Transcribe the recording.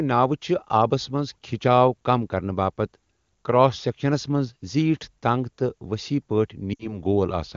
ناوٕ چھِ آبَس منٛز کٕھِچاو کم کرنہٕ باپتھ کراس سیکشنَس منٛز زیٖٹھ، تنگ تہٕ ؤسیع پٲٹھۍ گول